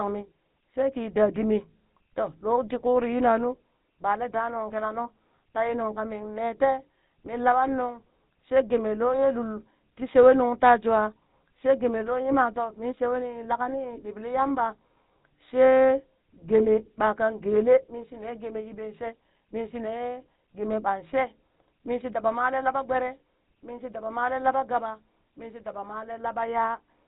yimanmi, shee kii daa dimi toh lo dii kurii yina nuu bale danung kananuu. taa yee nuŋ ka min nee tee min laɓangnu she geemee loo yee lul ti shewe nuŋ tajwa she gemee loo yimang tob min shewe ni laka ni ɗiɓi yamba baa she gemee ɓa kan gelee min shi nee gemee yiben she, min shi nee gemee ɓat shee, min shi daba malee laɓa gberee, min shi damale laɓa gaba, she min shi daba malee laɓa yaa.